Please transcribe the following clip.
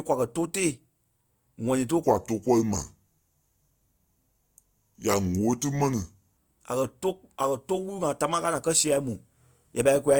kwa kɛ tou tée ŋɔni ti kwa tou kɔri ma, Ya ŋ̀óo ti mɛni a kɛ̀ tou a kɛ̀ tou wúru ŋai tamaa káa naa kɛ sia mu. Ya pai kula